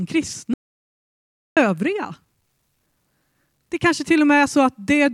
kristna, övriga. Det kanske till och med är så att det